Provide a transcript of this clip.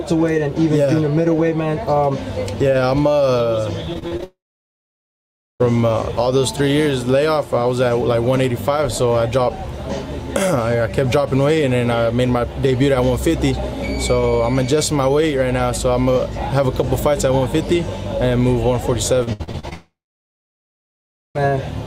welterweight and even yeah. junior middleweight, man. Um, yeah, I'm uh, from all those three years layoff, I was was at like 185, so I dropped. I kept dropping weight, and then I made my debut at 150. So I'm adjusting my weight right now. So I'm gonna have a couple fights at 150 and move 147. man.